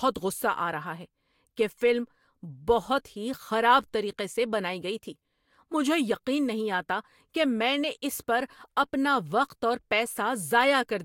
غصہ آ رہا ہے کہ فلم بہت ہی خراب طریقے سے بنائی گئی تھی۔ مجھے یقین نہیں آتا کہ میں نے اس پر اپنا وقت اور پیسہ ضائع کر